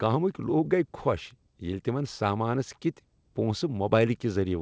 گامٕکۍ لوکھ گٔیہ خۄش ییٚلہ تمن سامانس کِتھۍ پونسہٕ موبایلہٕ کہ ذریعہ